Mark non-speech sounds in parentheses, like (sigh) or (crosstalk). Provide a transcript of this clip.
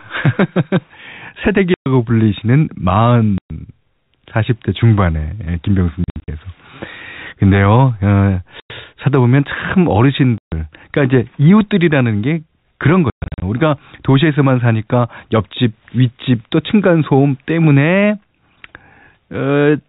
(laughs) 새댁이라고 불리시는 40, 40대 중반에 예, 김병수님께서. 근데요, 어, 사다 보면 참 어르신들, 그러니까 이제 이웃들이라는 게 그런 거잖아요. 우리가 도시에서만 사니까 옆집, 윗집 또 층간 소음 때문에 어,